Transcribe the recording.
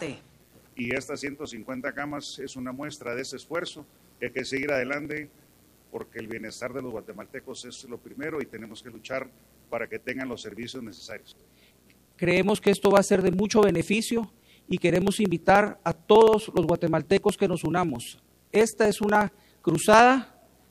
Y estas 150 camas es una muestra de ese esfuerzo. Hay que seguir adelante porque el bienestar de los guatemaltecos es lo primero y tenemos que luchar para que tengan los servicios necesarios. Creemos que esto va a ser de mucho beneficio y queremos invitar a todos los guatemaltecos que nos unamos. Esta es una cruzada